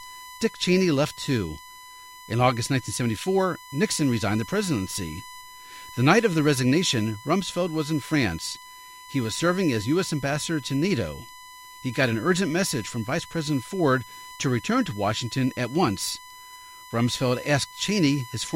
Dick Cheney left too. In August 1974, Nixon resigned the presidency. The night of the resignation, Rumsfeld was in France. He was serving as U.S. Ambassador to NATO. He got an urgent message from Vice President Ford to return to Washington at once. Rumsfeld asked Cheney, his